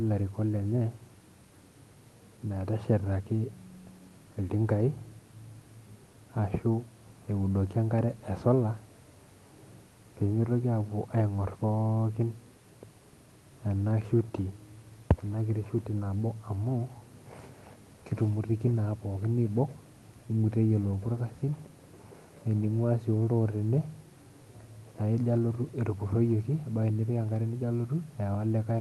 ilarikok lenye meteshetaki iltinkai ashu eudoki enkare e solar pemitoki aapuo aing'orr pookin ena shuti ena kiti shuti nabo amuu kitumutiki naa pookin niibok nimuteyie loopuo irkasin naa tening'ua sii oltoo tene naa ijo alotu etupurroyieki ebaiki nipik enkare nijo alotu eewa likae